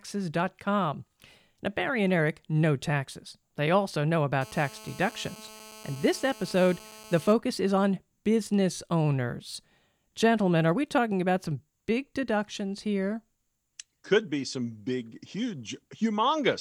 SavingYouTaxes.com. Now, Barry and Eric know taxes. They also know about tax deductions. And this episode, the focus is on business owners. Gentlemen, are we talking about some big deductions here? Could be some big, huge, humongous